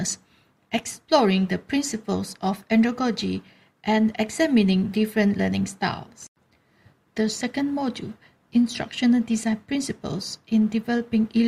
exploring the principles of andragogy, and examining different learning styles. The second module, Instructional Design Principles in Developing e